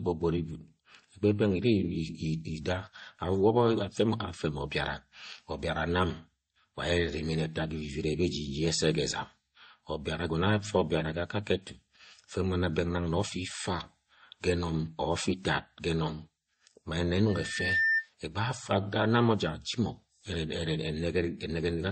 gbogbori gwud egbe beng uri-i-i ida obiara nan ula aye ere erimini eta ivivire bedidi ye ese ga ezam obiara egomo afe obiara ga akake etu afe mọ nang beng ma ofe ifa ge enom oh ofe itat ga enom ma ayen ne enumg efe egbe afak anamo je aji mo